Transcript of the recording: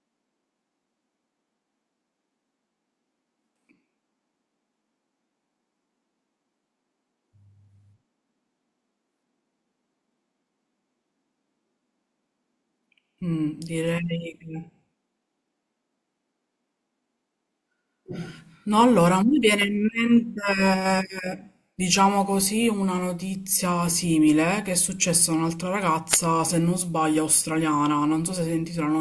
Mm, direi che... No, allora, mi viene in mente, diciamo così, una notizia simile eh, che è successa a un'altra ragazza, se non sbaglio, australiana. Non so se hai sentito la